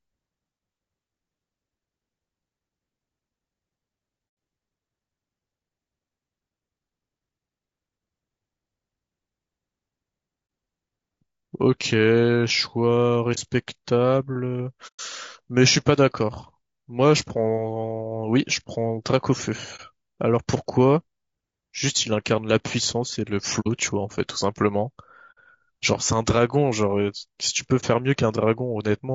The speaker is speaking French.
Ok, choix respectable, mais je suis pas d'accord. Moi, je prends, oui, je prends Dracofeu. Alors pourquoi? Juste, il incarne la puissance et le flow, tu vois, en fait, tout simplement. Genre, c'est un dragon, genre, euh, qu'est-ce que tu peux faire mieux qu'un dragon, honnêtement?